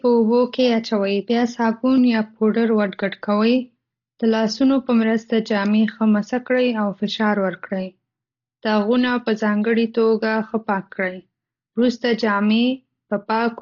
په اوبو کې اچوئ. بیا صابون یا پوډر ور ګډ کوئ. د لاسونو په مرسته جامې ښه مسح کړئ او فشار ورکړئ. داغونه په ځانګړې توګه ښه پاک کړئ. وروسته جامې په پاکو